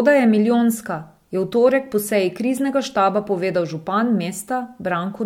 je milijonska, je v torek po seji kriznega štaba povedal župan mesta Branko